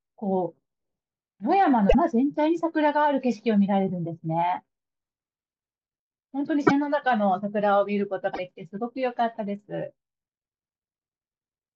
こう、野山の山全体に桜がある景色を見られるんですね。本当に自然の中の桜を見ることができて、すごく良かったです。